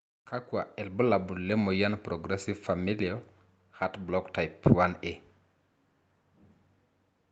kakwa iilbulabul lemoyian Progressive familial heart block type 1A?